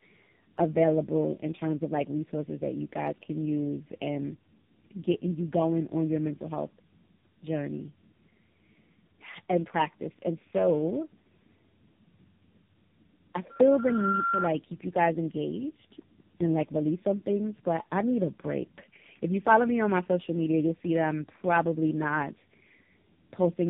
available in terms of like resources that you guys can use and getting you going on your mental health journey and practice. And so I feel the need to like keep you guys engaged and like release some things, but I need a break. If you follow me on my social media, you'll see that I'm probably not posting